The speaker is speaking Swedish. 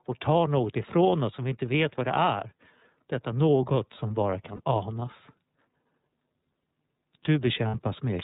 och tar något ifrån oss som vi inte vet vad det är. Detta något som bara kan anas. Du bekämpas med